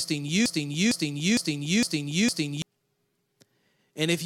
you, And if